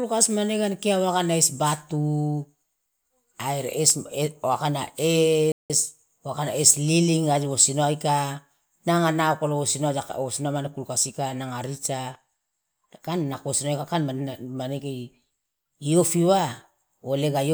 kulkas manege ankia wo akana es batu aer es wo akana es wo akana es lilin aje wosi noa ika nanga naoko lo wosi noa wosi noa mane kulkas ika nanga rica kan nako wosi noa neoka kan manege iofi wa wo lega